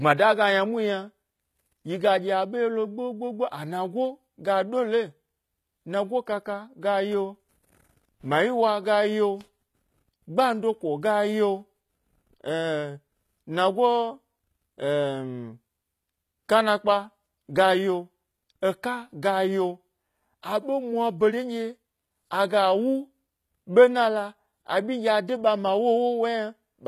Gbmada aga yna muhi yna, yiga ɗye aɓe yelo gbo gbo gbo, ana go ga ɗole, nago kaka ga yi'o, mayewa ga yi'o, gbandoko ga yi'o eh nago kana kpa ga yi'o eka ga yi'o aɓe mwa bare nɗye aga wu, ɓena la, aɓyi nɗye de ɓa ma wowo yna ɓa